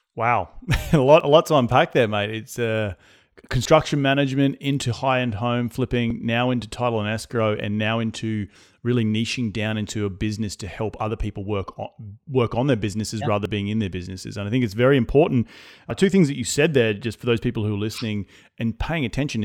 Wow, a lot a lot to unpack there, mate. It's uh, construction management into high end home flipping, now into title and escrow, and now into really niching down into a business to help other people work on, work on their businesses yep. rather than being in their businesses. And I think it's very important. Uh, two things that you said there, just for those people who are listening and paying attention,